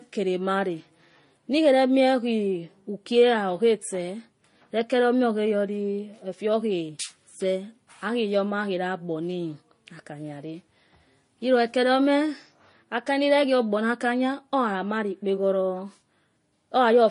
arekelemare, nikheremie. uki ehia olche tso. ekelome. okheyo efe okhe tse. akhoyomai yagba. qkanyaro. elo. ekeliome efe. niyoregiogbona. akanya, oyoriikpeholor